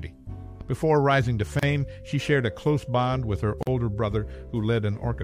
Before rising to fame, she shared a close bond with her older brother who led an orchestra.